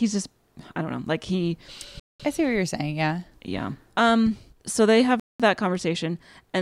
he's just I don't know, like he. I see what you're saying. Yeah. Yeah. Um. So they have that conversation,